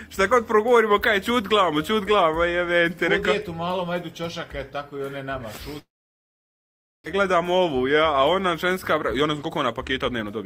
šta god progovorimo, kaj čut glavom, čut glavamo, jeven te. Rekao... U djetu malom, ajdu čošaka, je tako i one nama, šut, gledam ovu, ja, a ona ženska, ja ne znam koliko ona paketa dnevno dobije,